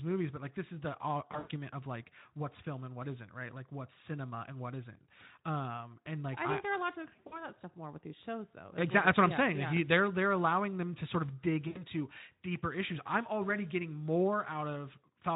movies, but like this is the uh, argument of like what's film and what isn't, right? Like what's cinema and what isn't. Um, and like I think I, they're allowed to explore that stuff more with these shows, though. Exactly, that's what I'm saying. Yeah. You, they're they're allowing them to sort of dig into deeper issues. I'm already getting more out of Falcon